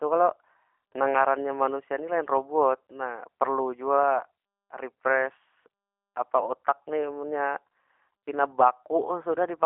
tu kalo nang ngarannya manusia ni lain robot. Nah, perlu jua refresh apa, otak ni munnya pina baku sudah